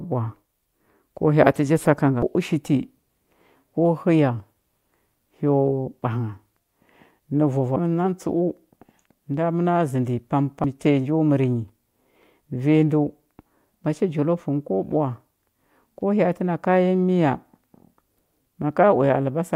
ɓwarɓwa ko hya atə ja saka nga ushiti ko həya hyo ɓangha nə vwavwa kəmən nanə tsə u nda məna zəndi vanya ndə macha jollof ngə ko ɓwa ko hya atə na kayan miya maka uya albasa